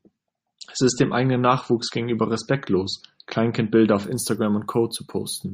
Es ist dem eigenen Nachwuchs gegenüber respektlos, Kleinkindbilder auf Instagram und Co. zu posten.